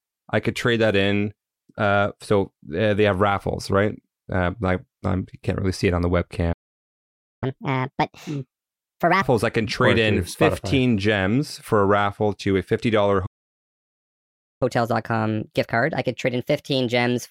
I could trade that in. Uh, so uh, they have raffles, right? Uh, I, I can't really see it on the webcam, uh, but mm. For raffles, I can trade in 15 gems for a raffle to a $50 hotels.com gift card. I could trade in 15 gems